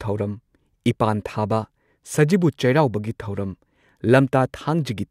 ꯊꯧꯔꯝ, ꯏꯄꯥꯟ ꯊꯥꯕ, ꯁꯖꯤꯕꯨ ꯆꯩꯔꯥꯎꯕꯒꯤ ꯊꯧꯔꯝ, ꯂꯝꯇꯥ ꯊꯥꯡꯖꯒꯤ